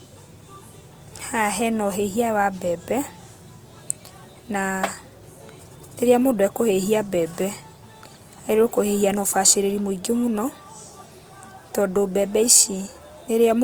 Haha hena ũhĩhia wa mbembe, na rĩrĩa mũndũ ekũhĩhia mbembe wagĩrĩirwo nĩkũhĩhia na ũbacĩrĩri mũingĩ mũno, tondũ mbembe ici rĩrĩa